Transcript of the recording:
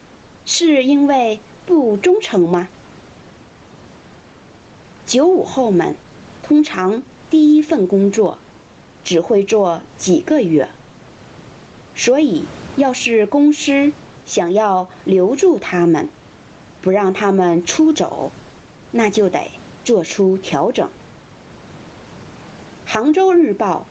是因为不忠诚吗？九五后们通常第一份工作只会做几个月，所以要是公司想要留住他们，不让他们出走，那就得做出调整。《杭州日报